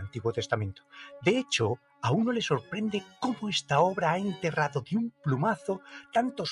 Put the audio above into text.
Antiguo Testamento. De hecho, a uno le sorprende cómo esta obra ha enterrado de un plumazo tantos